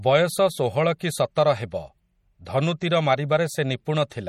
ବୟସ ଷୋହଳ କି ସତର ହେବ, ଧନୁତୀର ମାରିବାରେ ସେ ନିପୁଣ ଥିଲା